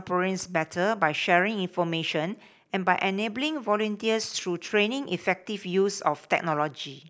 Singaporeans better by sharing information and by enabling volunteers through training and effective use of technology